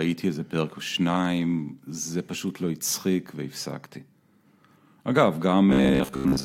ראיתי איזה פרק או שניים, זה פשוט לא הצחיק והפסקתי. אגב, גם, אה, איך קוראים לזה,